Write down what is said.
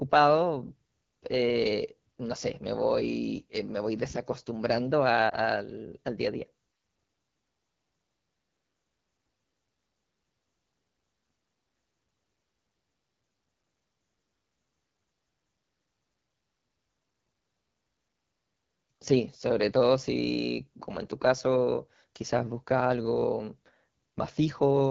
ocupado, eh, no sé, me voy, eh, me voy desacostumbrando a- al al día a día. Sí, sobre todo si, como en tu caso, quizás buscas algo más fijo